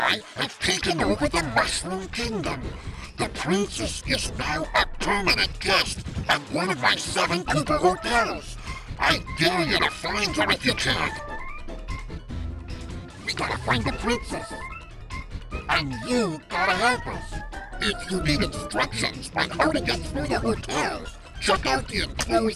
I have taken over the Mushroom Kingdom. The princess is now a permanent guest at one of my seven Koopa hotels. I dare you to find her if you can gotta find the princess. And you gotta help us. If you need instructions on how to get through the hotel, check out the enclosed